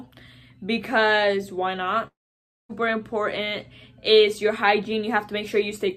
because why not? super important is your hygiene. You have to make sure you stay